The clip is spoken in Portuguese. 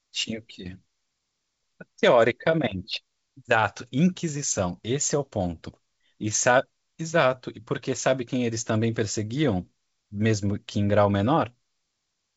Tinha o quê? Teoricamente. Exato, Inquisição, esse é o ponto. E sa- Exato, e porque sabe quem eles também perseguiam, mesmo que em grau menor?